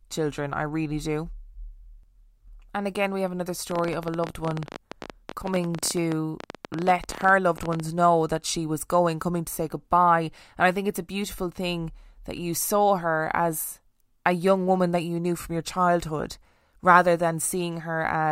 children. I really do. And again, we have another story of a loved one coming to let her loved ones know that she was going, coming to say goodbye. And I think it's a beautiful thing that you saw her as a young woman that you knew from your childhood rather than seeing her as